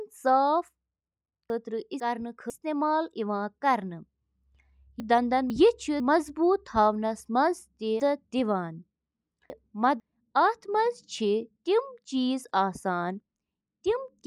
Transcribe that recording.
جاے یۄس گرم ماحولس سۭتۍ انٛدۍ پٔکۍ کھٮ۪ن رننہٕ خٲطرٕ گرمی ہُنٛد استعمال چھِ کران۔ اوون چُھ کھین پکنہٕ تہٕ نمی ہٹاونہٕ خٲطرٕ مُنٲسِب درجہ حرارت، نمی تہٕ